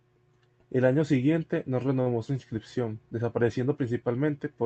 El año siguiente no renovó su inscripción, desapareciendo principalmente por